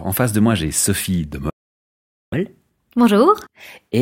en face de moi, j'ai Sophie Demol. Bonjour. Et